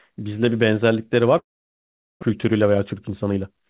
bizle bir benzerlikleri var kültürüyle veya Türk insanıyla?